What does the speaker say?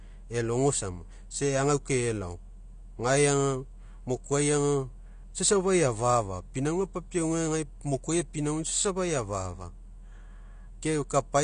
elogo sama, isa eagau kae elao, gae aga, mokuaiga isa safa eafa, afa, pinauga papiauga papiauga gae mokuai epinauga safa eafa'afa, ke kapai